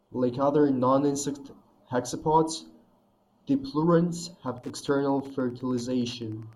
Like other non-insect hexapods, diplurans have external fertilisation.